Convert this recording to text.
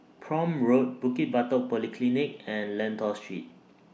Prome Road Bukit Batok Polyclinic and Lentor Street